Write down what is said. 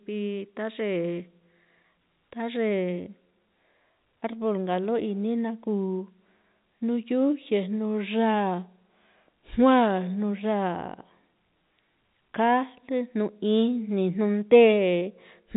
Livi ta ye ta ye arbol nka lo ini naá kuu jnuyuxie, jnuyāā juaa, jnuyāā kājlɨ, jnu-ijni, jnundēē,